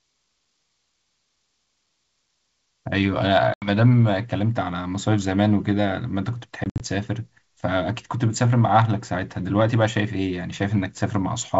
ايوه أنا دام اتكلمت على مصايف زمان وكده لما انت كنت بتحب تسافر فاكيد كنت بتسافر مع اهلك ساعتها دلوقتي بقى شايف ايه يعني شايف انك تسافر مع